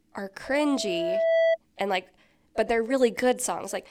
are cringy and like, but they're really good songs. Like